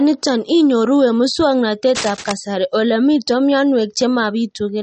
nitok inyoru eng' muswog'natet ab kasari ole mito mianwek che mapitu